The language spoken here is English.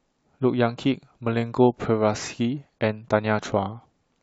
Look Yan Kit Milenko Prvacki and Tanya Chua